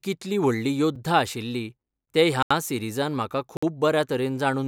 कितली व्हडली योद्धा आशिल्ली, तें ह्या सिरिजान म्हाका खूब बऱ्या तरेन जाणून